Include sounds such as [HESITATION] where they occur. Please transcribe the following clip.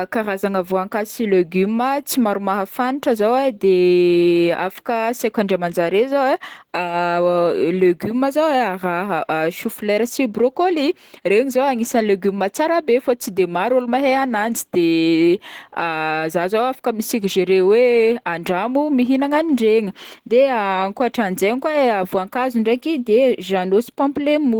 Karazagna voankazo sy légume tsy maro mahafantatra zao e, de [HESITATION] afaka asaiko andraman-jare zao e [HESITATION] legume zao e a raha [HESITATION] chou fleur sy broccoli, regny zao agnisan'ny legume tsara be fa tsy de maro ôlo mahay agnanjy, de [HESITATION] za zao afaka misuggere hoe andramo mihignany agn'iregny, de [HESITATION] ankôtran-zegny koa e voankazo ndraiky e de jeannot sy pamplemouse.